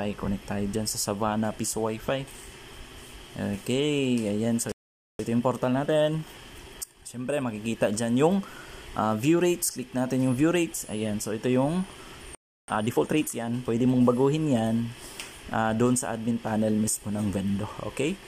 Connect tayo dyan sa Savannah Piso Wi-Fi. Okay, ayan. So, ito yung portal natin. Siyempre, makikita dyan yung uh, view rates. Click natin yung view rates. Ayan. So, ito yung uh, default rates yan. Pwede mong baguhin yan uh, doon sa admin panel mismo ng vendor. Okay?